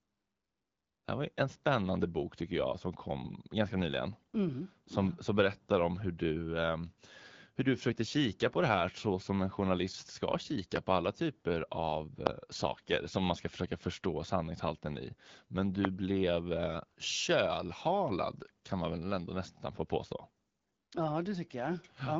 det här var en spännande bok tycker jag som kom ganska nyligen. Mm. Som, som berättar om hur du, eh, hur du försökte kika på det här så som en journalist ska kika på alla typer av eh, saker som man ska försöka förstå sanningshalten i. Men du blev eh, kölhalad kan man väl ändå nästan få påstå. Ja, det tycker jag. Ja.